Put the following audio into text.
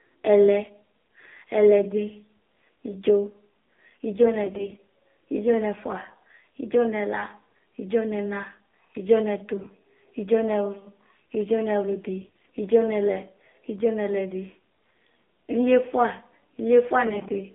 ɛlɛ, ɛlɛdi idzo, idzonɛdi, idʒonɛfua, idʒonefua, idzomela, idʒonɛma, idzomɛtu, idʒonewlu, idzɔnɛwludi, idzɔnɛlɛ, idzɔnɛlɛdi, ilɛfuɛ, ilɛfuanɛdi,